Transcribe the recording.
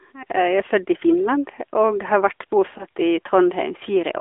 Jeg er født i Finland og har vært bosatt i Trondheim fire